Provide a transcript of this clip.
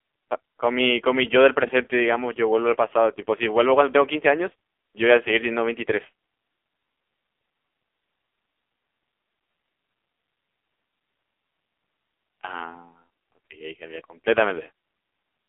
Con mi, con mi yo del presente, digamos, yo vuelvo al pasado. Tipo, si vuelvo cuando tengo quince años, yo voy a seguir teniendo veintitrés Ah, ok, ahí cambia completamente.